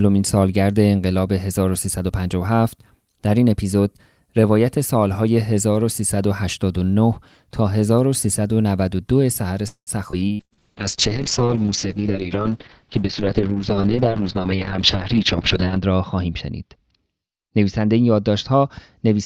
سالگرد انقلاب 1357 در این اپیزود روایت سالهای 1389 تا 1392 سهر سخایی از چهل سال موسیقی در ایران که به صورت روزانه در روزنامه همشهری چاپ شده اند را خواهیم شنید. نویسنده این یادداشت‌ها